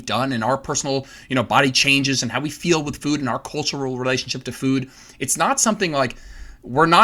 done and our personal you know body changes and how we feel with food and our cultural relationship to food it's not something like we're not